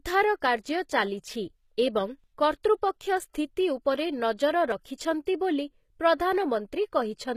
ଉଦ୍ଧାର କାର୍ଯ୍ୟ ଚାଲିଛି ଏବଂ କର୍ତ୍ତୃପକ୍ଷ ସ୍ଥିତି ଉପରେ ନଜର ରଖିଛନ୍ତି ବୋଲି ପ୍ରଧାନମନ୍ତ୍ରୀ କହିଛନ୍ତି